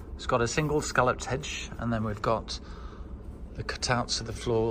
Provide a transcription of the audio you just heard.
It's got a single scalloped edge and then we've got the cutouts of the floral